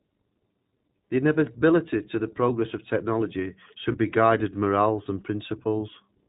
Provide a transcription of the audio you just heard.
The inevitability to the progress of technology should be guided morals and principles.